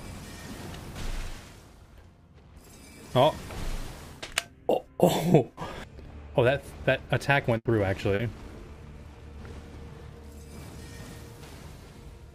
Oh. Oh. Oh, oh that, that attack went through, actually.